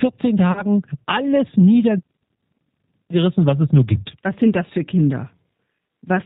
14 Tagen alles niedergerissen, was es nur gibt. Was sind das für Kinder? Was